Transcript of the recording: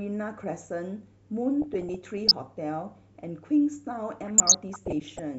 Crescent Moon Twenty three Hotel and Queenstown M R T Station